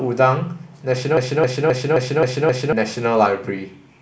Udang National National Library